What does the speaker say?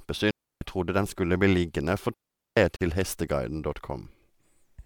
kjempesynd, jeg trodde den skulle bli liggende, Geir til hesteguiden.com.